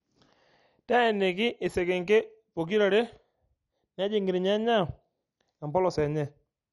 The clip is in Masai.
Teeniki isekenke pokirare nejing' irnyanya empolos enye.